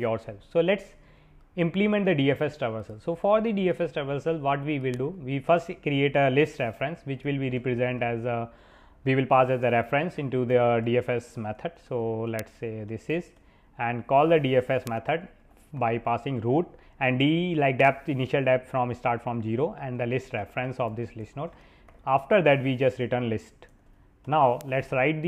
yourself. So, let's implement the DFS traversal. So, for the DFS traversal what we will do, we first create a list reference which will be represent as a we will pass as a reference into the DFS method. So, let us say this is and call the DFS method bypassing root and d like depth initial depth from start from 0 and the list reference of this list node after that we just return list now let's write